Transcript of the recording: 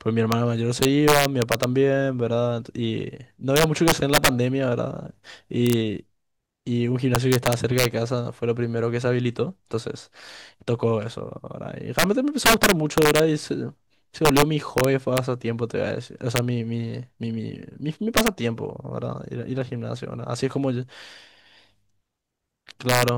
Pues mi hermana mayor se iba, mi papá también, ¿verdad? Y no había mucho que hacer en la pandemia, ¿verdad? Y, y un gimnasio que estaba cerca de casa fue lo primero que se habilitó. Entonces, tocó eso, ¿verdad? Y realmente me empezó a gustar mucho, ¿verdad? Y se, se volvió mi hobby, fue pasatiempo, te voy a decir. O sea, mi, mi, mi, mi, mi, mi pasatiempo, ¿verdad? Ir, a- ir al gimnasio, ¿verdad? Así es como yo, claro,